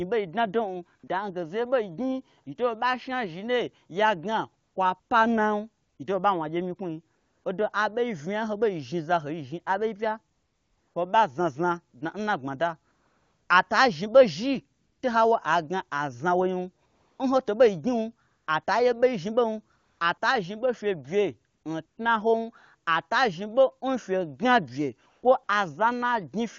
ɓei dnadom dagna zeye ɓei gnyi yito ɓei ɓa shna zhi naye ya gna kwapa nnam yito ɓei ɓa wnagye n myiknuim. Odo aɓei vnya n hoɓei zhni za hoizhni aɓei pya hoɓa znazna dna nna gbmada ata zhni ɓo n zhi to hawo agna azna wo yim n hoto ɓei gnyim ata ye ɓei zhni ɓom ata zhni ɓo n fye bye ntna hom ata zhni ɓo n fye gna bye kwo aza nna gnyifye